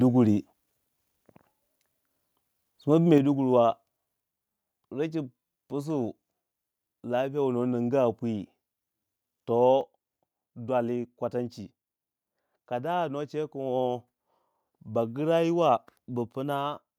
maiduguri, sma bu maiduguri wa raci psiu lafiya wuno nungu a pwi to dwal kwatanci, kadaya no cekin wo bagrayirwa bu pna.